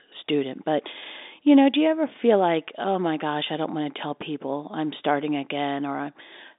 student, but you know, do you ever feel like, oh my gosh, I don't want to tell people I'm starting again or I'm